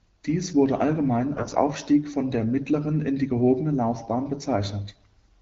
Dies wurde allgemein als Aufstieg von der mittleren- in die gehobene Laufbahn bezeichnet.